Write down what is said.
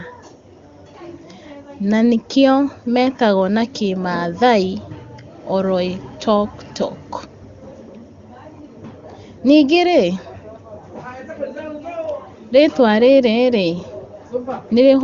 na nĩkĩo metagwo na kĩmathai, Oloitoktok. Ningĩ-rĩ, rĩtwa rĩrĩ, nĩ